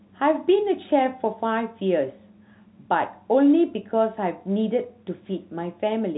I've been a chef for five years but only because I needed to feed my family